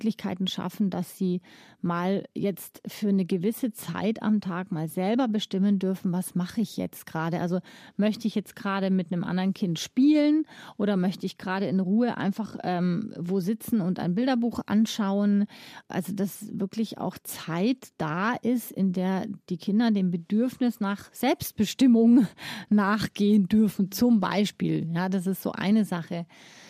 Möglichkeiten schaffen, dass sie mal jetzt für eine gewisse Zeit am Tag mal selber bestimmen dürfen, was mache ich jetzt gerade? Also möchte ich jetzt gerade mit einem anderen Kind spielen oder möchte ich gerade in Ruhe einfach ähm, wo sitzen und ein Bilderbuch anschauen? Also dass wirklich auch Zeit da ist, in der die Kinder den Bedürfnissen Bedürfnis nach Selbstbestimmung nachgehen dürfen, zum Beispiel. Ja, das ist so eine Sache,